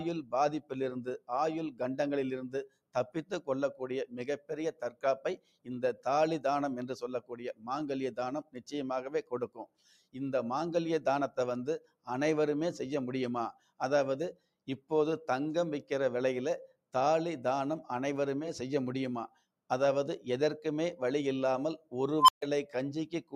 ஆயுள் பாதிப்பிலிருந்து ஆயுள் கண்டங்களிலிருந்து தப்பித்து கொள்ளக்கூடிய மிகப்பெரிய தற்காப்பை இந்த தாலி தானம் என்று சொல்லக்கூடிய மாங்கல்ய தானம் நிச்சயமாகவே கொடுக்கும் இந்த மாங்கல்ய தானம் தியானத்தை வந்து அனைவருமே செய்ய முடியுமா அதாவது இப்போது தங்கம் விற்கிற விலையில் தாலி தானம் அனைவருமே செய்ய முடியுமா அதாவது எதற்குமே வழி இல்லாமல் ஒருவேளை கஞ்சிக்கு